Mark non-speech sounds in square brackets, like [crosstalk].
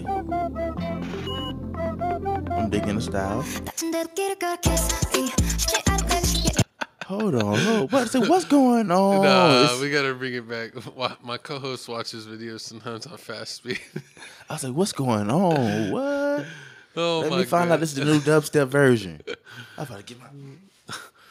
beginner style. [laughs] Hold on, hold. What, so what's going on? Nah, we gotta bring it back. My co-host watches videos sometimes on fast speed. [laughs] I was like, "What's going on? What?" [laughs] Oh Let me find out this is the new dubstep version. I got to get my.